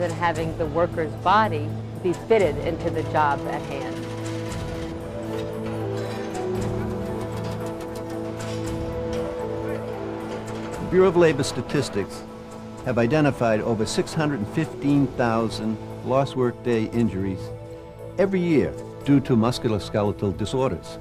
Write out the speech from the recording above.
than having the worker's body be fitted into the job at hand. The Bureau of Labor Statistics have identified over 615,000 lost workday injuries every year due to musculoskeletal disorders.